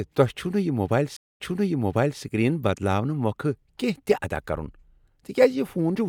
تۄہہ چھوٕ نہٕ یہ موبایل سکرین بدلاونہ مۄکھٕ کیٚنہہ تہ ادا کرُن تکیاز یہ فون چھ